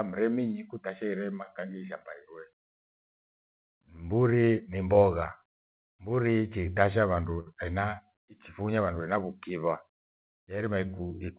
mremi ikutashe irema kaghi ishamba igwe. Mburi ni mbogha, mburi ichiitasha vandu hena ichifunya wandu wenavukiva. Yairima